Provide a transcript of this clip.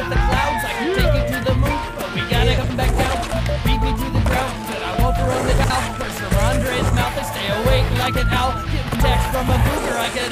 with the clouds I can take it to the moon, but we gotta come back down Beat me to the ground, but I won't throw in the towel Pressure under his mouth, and stay awake like an owl Getting text from a booger, I could